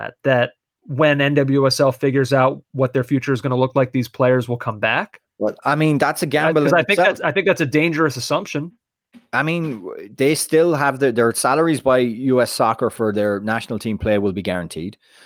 that? That when NWSL figures out what their future is going to look like, these players will come back. Well, I mean, that's a uh, gamble. I, I think that's I think that's a dangerous assumption. I mean, they still have the, their salaries by U.S. Soccer for their national team play will be guaranteed,